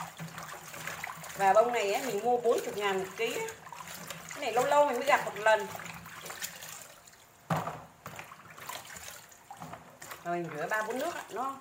và bông này á, mình mua 40 ngàn một ký cái này lâu lâu mình mới gặp một lần rồi mình rửa ba bốn nước á, nó